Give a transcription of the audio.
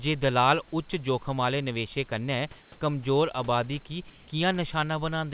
जे दलाल उच्च जोखम आह्‌ले नवेशें कन्नै कमजोर अबादी गी किʼयां नशाना बनांदे